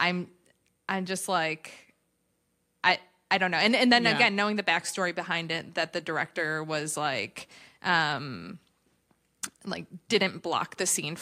I'm, I'm just like, I, I don't know. And and then yeah. again, knowing the backstory behind it, that the director was like, um, like didn't block the scene